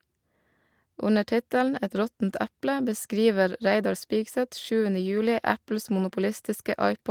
Under tittelen "Et råttent eple" beskriver Reidar Spigseth 7. juli Apples monopolistiske